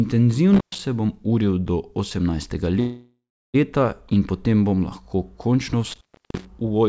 Intenzivno se bom uril do osemnajstega leta in potem bom lahko končno v